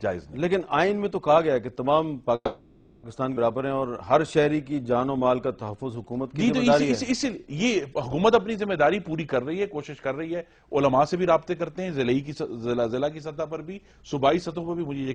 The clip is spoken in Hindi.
जायज नहीं लेकिन आइन में तो कहा गया है कि तमाम पाकिस्तान बराबर हैं और हर शहरी की जानो माल का तहफ़ हुकूमत की तो इसी, इसी, ये हुकूमत अपनी जिम्मेदारी पूरी कर रही है कोशिश कर रही है ओलमा से भी रबते करते हैं जिले की जिला जिला की सतह पर भी सूबाई सतहों पर भी मुझे